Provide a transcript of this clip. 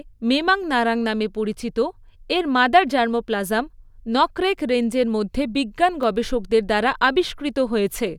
মেমাং নারাং নামে পরিচিতের মাদার জার্মোপ্লাজম, নকরেক রেঞ্জের মধ্যে বিজ্ঞান গবেষকদের দ্বারা আবিষ্কৃত হয়েছে।